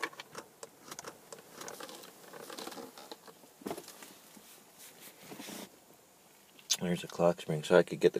there's a clock spring, so I could get the